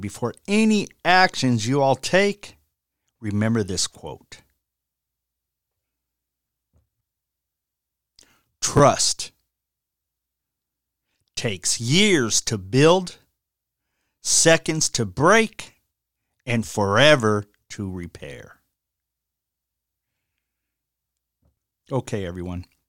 before any actions you all take, remember this quote Trust takes years to build, seconds to break, and forever to repair. Okay, everyone,